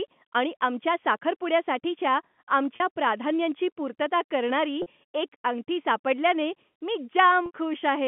आणि आमच्या साखरपुड्यासाठीच्या आमच्या प्राधान्यांची पूर्तता करणारी एक अंगठी सापडल्याने मी जाम खुश आहे.